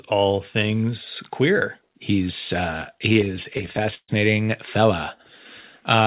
all things queer. He's uh, he is a fascinating fella. Uh,